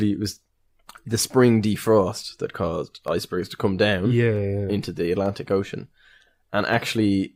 it was the spring defrost that caused icebergs to come down yeah, yeah. into the Atlantic Ocean. And actually,